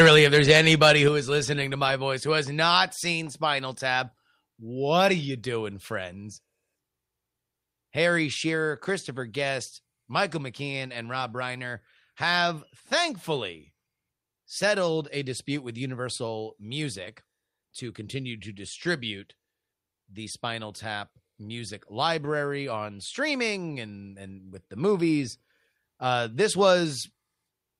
Literally, if there's anybody who is listening to my voice who has not seen Spinal Tap, what are you doing, friends? Harry Shearer, Christopher Guest, Michael McKean, and Rob Reiner have thankfully settled a dispute with Universal Music to continue to distribute the Spinal Tap music library on streaming and and with the movies. Uh, this was